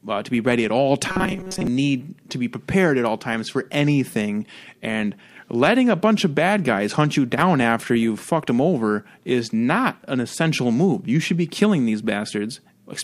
uh, to be ready at all times. They need to be prepared at all times for anything. And letting a bunch of bad guys hunt you down after you've fucked them over is not an essential move. You should be killing these bastards,